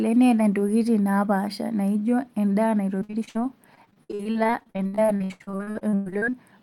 neeta ntokitin naapasha naijio; endaa naitopirisho, iila, endaa naishooyo engolon,